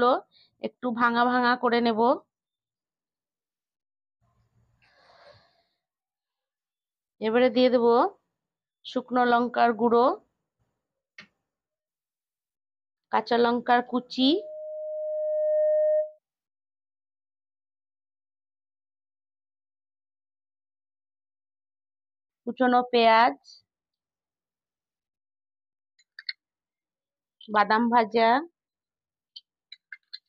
একটু ভাঙা ভাঙা করে নেব এবারে দিয়ে দেব শুকনো লঙ্কার গুঁড়ো কাঁচা লঙ্কার কুচি কুচনো পেঁয়াজ বাদাম ভাজা